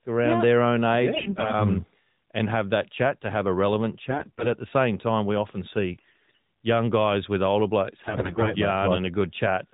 around their own age yeah. um, hmm. and have that chat to have a relevant chat. But at the same time, we often see young guys with older blokes having That's a good great, yarn and a good chat.